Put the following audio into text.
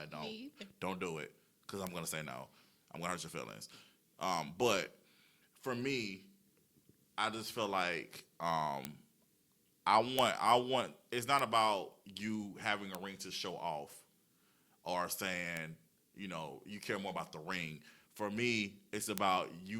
I don't don't do it because I'm gonna say no. I'm gonna hurt your feelings. Um, but for me, I just feel like um, I want I want it's not about you having a ring to show off or saying, you know, you care more about the ring. For me, it's about you